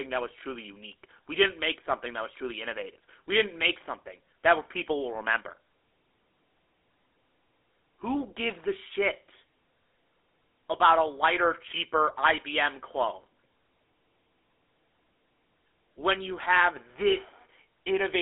that was truly unique. We didn't make something that was truly innovative. We didn't make something that people will remember. Who gives a shit about a lighter, cheaper IBM clone when you have this innovative